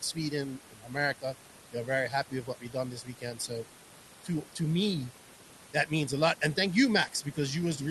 Sweden, in America. They are very happy with what we done this weekend. So, to to me, that means a lot. And thank you, Max, because you was